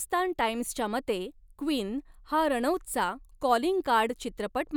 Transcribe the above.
हिंदुस्तान टाइम्सच्या मते, 'क्वीन' हा रणौतचा कॉलिंग कार्ड चित्रपट